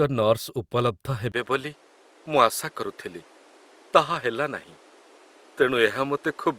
nurse ଉପଲବ୍ଧ ହେବେ ବୋଲି ମୁଁ ଆଶା କରୁଥିଲି, ତାହା ହେଲା ନାହିଁ, ତେଣୁ ଏହା ମୋତେ ଖୁବ୍